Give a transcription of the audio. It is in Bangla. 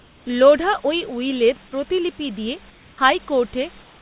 লোঢা ওই উইলের প্রতিলিপি দিয়ে হাইকোর্টে